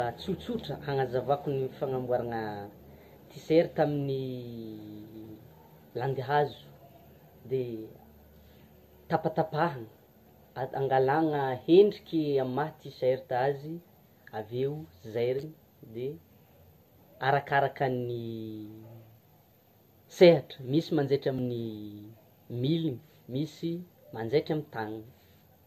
tsotsotra hanazavako ny fanamboarana t-shirt amin'ny landihazo de tapatapahana angalana hendriky amin'ny maha t-shirt azy aveo zairina de arakaraka ny sehatra, misy manjaitra amin'ny miliny, misy manjaitra amin'ny tanana.